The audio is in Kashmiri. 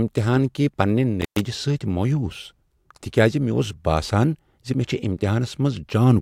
امتحان کہ پننہ نتیجہٕ سۭتۍ مایوس تکیاز مےٚ اوس باسان ز مےٚ چھ امتحانس منز جان